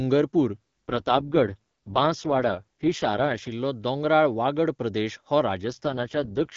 डूंगरपूर, प्रतापगढ, बांसवाडा हीं शारां आशिल्लो दोंगराळ वागड प्रदेश हो राजस्थानाच्या दक्षिण